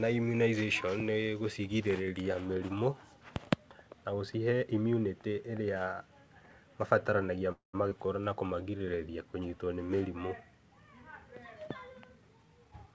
immunization nĩ gũcirigĩrĩria mĩrimũ na gũcihe immunity ĩrĩa mabataranagia magĩkũra, na kũmagirĩrĩria kũnyitwo nĩ mĩrimũ.